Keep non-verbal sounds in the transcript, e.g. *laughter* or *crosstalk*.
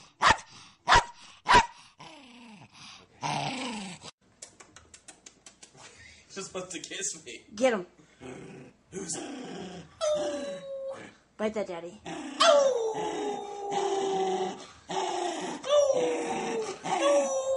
*laughs* just wants to kiss me. Get him. Who's it? Bite that, Daddy.